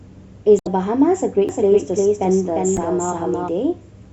is The Bahamas a great place to spend the summer holiday